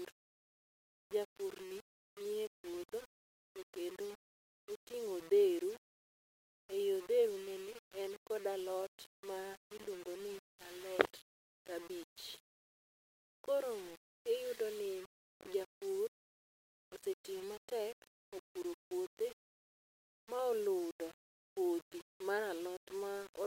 Japur ni ni e puodho to kendo oting'o odheru. E yi odheru ne ni en kod alot ma iluongo ni alot kabich. Koro iyudo ni japur osetiyo matek opuro puothe ma oludo kodhi mar alot ma